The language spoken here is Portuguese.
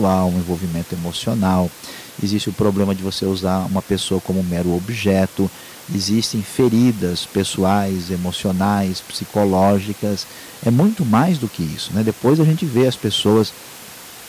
um envolvimento emocional, existe o problema de você usar uma pessoa como um mero objeto, existem feridas pessoais, emocionais, psicológicas. É muito mais do que isso. Né? Depois a gente vê as pessoas